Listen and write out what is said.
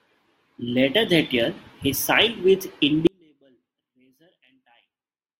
Later that year, he signed with indie